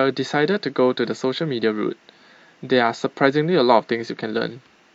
you decided to go the social media route there are surprisingly A lot of things you can learn